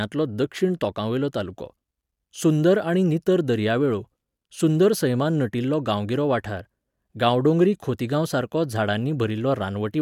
गोंयांतलो दक्षिण तोंकावयलो तालुको. सुंदर आनी नितळ दर्या वेळो, सुंदर सैमान नटिल्लो गांवगिरो वाठार, गांवडोंगरी खोतिगांवासारको झाडांनी भरिल्लो रानवटी